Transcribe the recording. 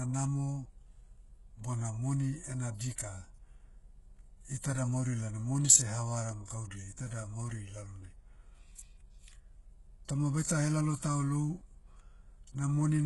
namo, bona moni ena dika, itada mauri lalna moni seh havaram gaudia iteda mauri lalonai. Toma baita helalo tao lou, na moni